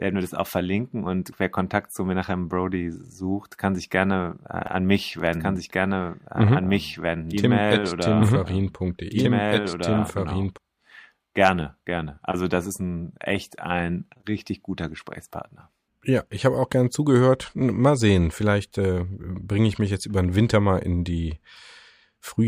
werden wir das auch verlinken. Und wer Kontakt zu Menachem Brody sucht, kann sich gerne äh, an mich wenden. Mhm. Ähm, E-Mail oder timfarin.de. Ja, genau. Gerne, gerne. Also das ist ein echt ein richtig guter Gesprächspartner. Ja, ich habe auch gern zugehört. Mal sehen, vielleicht äh, bringe ich mich jetzt über den Winter mal in die